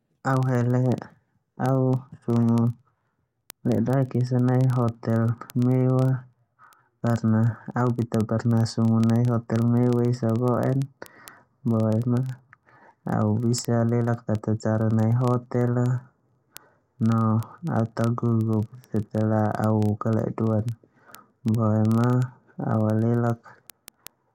Au hele ledodaek au sungu nai hotel mewah karna au beta pernah sungu nai hotel mewah esa bo'en no au bisa alelak tata cara nai hotel boema au ta gugup kalau au u kala'e duan a no au alelalj